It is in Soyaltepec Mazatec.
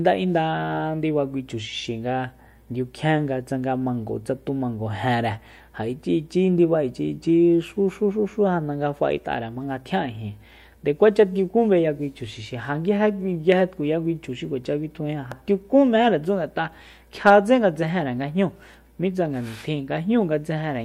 Inda inda ndiba kui chu xixi nga ndiukjien nga tsanga mango tsa tu mango jenre ja ichi ichi ndiba inchi ichi xu xu xú janda nga fa'et'are jmanga tjian ijin nde kuacha tiukun beya kui chu xixi ja nguije kui nguije tkuya kui chu xi kuacha bitjujin ja tiukun mejere tsu ngat'a kjia tse nga tsejenre nga jñúu mitsa nga nitjin nga jñ'uu nga tsejenre